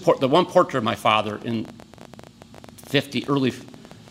the one portrait of my father in 50, early,